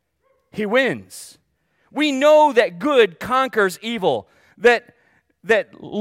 He wins. We know that good conquers evil, that, that